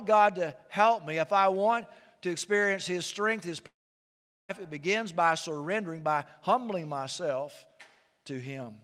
God to help me, if I want to experience His strength, His it begins by surrendering, by humbling myself to Him.